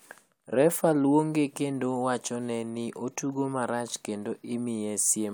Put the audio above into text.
Refa luonge kendp wachone ni otugo marach kendo imiye siem